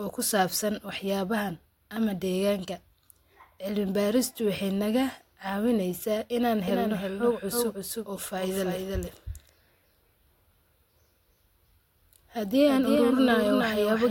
o kusabsan waxyabahan ama deganka, cilmi barista waxay naga cawineysa inan helno xoog cusub o faido leh hadi an ururinayo waxyaba